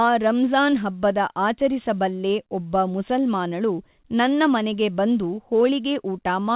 ಆ ರಂಜಾನ್ ಹಬ್ಬನ ಆಚರಿಸಬಲ್ಲೆ ಒಬ್ಬ ಮುಸಲ್ಮಾನಳು ನನ್ನ ಮನೆಗೆ ಬಂದು ಹೋಳಿಗೆ ಊಟ